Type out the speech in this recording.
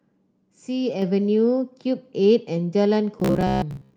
Sea Avenue Cube Eight and Jalan Koran